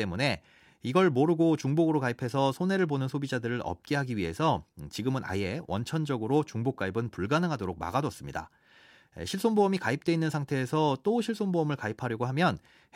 때문에 이걸 모르고 중복으로 가입해서 손해를 보는 소비자들을 없게 하기 위해서 음, 지금은 아예 원천적으로 중복 가입은 불가능하도록 막아뒀습니다. 예, 실손보험이 가입돼 있는 상태에서 또 실손보험을 가입하려고 하면